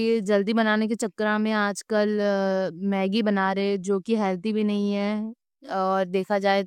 جلدی بنانے کے چکر میں آج کل میگی بنا رہے جو کی ہیلتھی بھی نہیں ہے اور دیکھا جائے